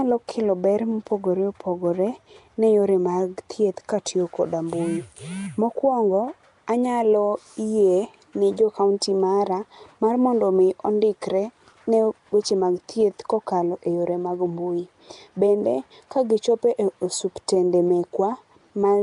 kelo ber mopogore opogore, ne yore mag thieth ka atiyo koda mbui. Mokuongo anyalo yie ne jo kaonti mara mar mondo ondikre ne weche mag thieth kokalo e yore mag mbui. Bende ka gichopo e osiptende mekwa,